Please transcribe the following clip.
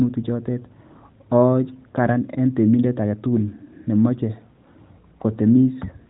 minutik chotet oo karan en temindet age tugul nemoche kotemis